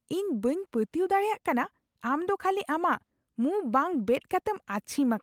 ᱤᱧ ᱵᱟᱹᱧ ᱯᱟᱹᱛᱭᱟᱹᱣ ᱫᱟᱲᱮᱭᱟᱜ ᱠᱟᱱᱟ ᱟᱢᱫᱚ ᱠᱷᱟᱹᱞᱤ ᱟᱢᱟᱜ ᱢᱩᱸ ᱵᱟᱝ ᱵᱮᱫ ᱠᱟᱛᱮᱢ ᱟᱹᱪᱷᱤᱢ